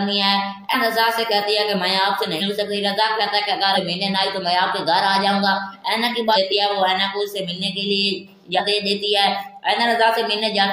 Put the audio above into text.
करनी है रजा से कहती है कि मैं आपसे मिल सकती रजा कहता है कि अगर मिलने ना आई तो मैं आपके घर आ जाऊंगा एना की लेती है वो एना को उससे मिलने के लिए इजाज़त दे देती है एना रजा से मिलने जाती